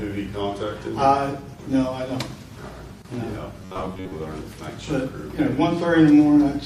he contacted? I, no, I don't. No. Yeah, I'll get with but, you know, one thirty in the morning, that's,